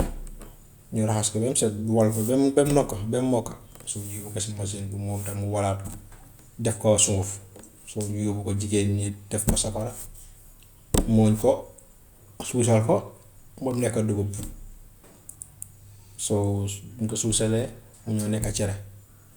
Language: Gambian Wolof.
ñu raxas ko ba mu set, ñu wal ko ba mu ba mu mokk ba mu mokk, so ñu yóbbu ko si masiin bi moom tam mu walaat ko def ko sunguf. So ñu yóbbu ko jigéen ñi def ko safara, mooñ ko, suusal ko ba mu nekk dugub. So su ñu ko suusalee mu ñëw nekk cere,